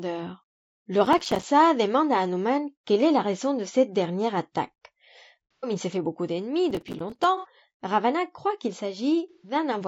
splendeur. Le Rakshasa demande à Hanuman quelle est la raison de cette dernière attaque. il s'est fait beaucoup d'ennemis depuis longtemps, Ravana croit qu'il s'agit d'un